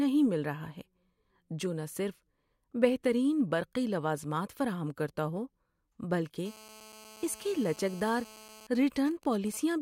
نہیں مل رہا ہے جو نہ صرف بہترین برقی لوازمات فراہم کرتا ہو بلکہ اس کی لچکدار ریٹرن پالیسیاں